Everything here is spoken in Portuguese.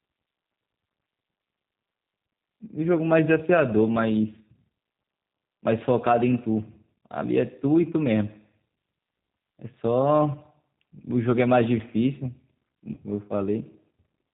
Um jogo mais desafiador, mais, mais focado em tu. Ali é tu e tu mesmo. É só. O jogo é mais difícil, como eu falei.